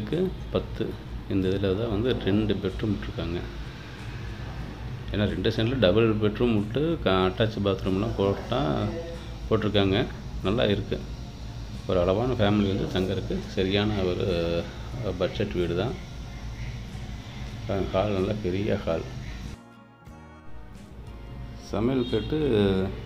எட்டுக்கு பத்து இந்த இதில் தான் வந்து ரெண்டு பெட்ரூம் விட்ருக்காங்க ஏன்னா ரெண்டு சைடில் டபுள் பெட்ரூம் விட்டு அட்டாச் பாத்ரூம்லாம் போட்டால் போட்டிருக்காங்க நல்லா இருக்குது ஒரு அளவான ஃபேமிலி வந்து தங்கறதுக்கு சரியான ஒரு பட்ஜெட் வீடு தான் ஹால் நல்லா பெரிய ஹால் சமையல் கேட்டு